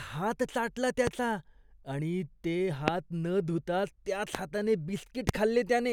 हात चाटला त्याचा आणि ते हात न धुताच त्याच हाताने बिस्कीट खाल्ले त्याने.